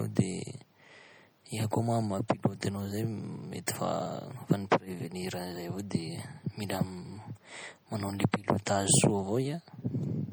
de iha koa ma amy maha pilote anao zay mety fa fa ni-prevenir an'izay avao de mila manao an'le pilotage soa avao iha.